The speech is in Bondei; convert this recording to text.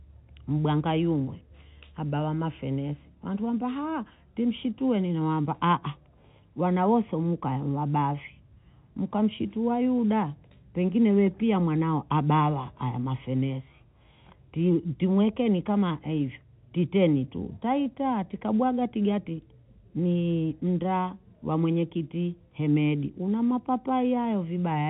Mbuangayumwe. Abawa mafenesi. Wanfu wamba, haa, timshituwe nina wamba. Haa, wanawoso muka ya mwabavi. Muka mshituwa yuda, pengine wepi ya mwanao abawa ya mafenesi. Ti- timweke ni kama hivi. Titeni tuu. Taita, tika bua gati gati. Ni mdra, wamwenye kiti, hemedi. Una mapapa yayo vibaya.